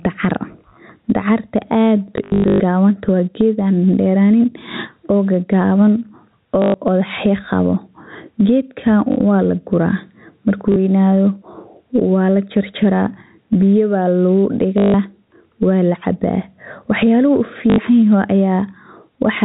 dacar, dacarta aad ayey ugagaban tahay wa ged an deranin oo qodoxya qawo oo. Gedkan walagura marku weynato walajarjara biyo aya lugudiga walacaba, waxyalaha uu ufican yahay aya waxa